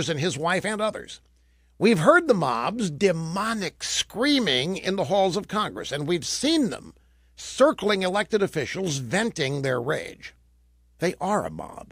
and his wife, and others. We've heard the mob's demonic screaming in the halls of Congress, and we've seen them circling elected officials, venting their rage. They are a mob.